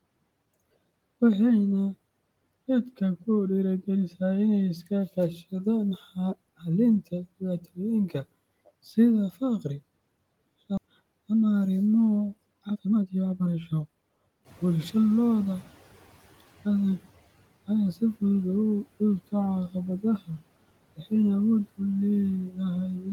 waxayna dadka ku dhiirrigelisaa inay iska kaashadaan xallinta dhibaatooyinka sida faqri, shaqo ama arrimo caafimaad iyo waxbarasho. Bulsho leh loda adag ayaa si fudud uga gudubta caqabadaha, waxayna awood u leedahay